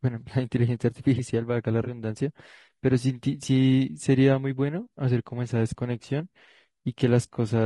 bueno, la inteligencia artificial, valga la redundancia, pero sí, ti- sí sería muy bueno hacer como esa desconexión y que las cosas